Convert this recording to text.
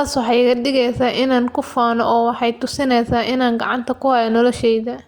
Taasi waxay iga dhigeysaa inaan ku faano oo waxay tusinaysaa inaan gacanta ku hayo noloshayda."""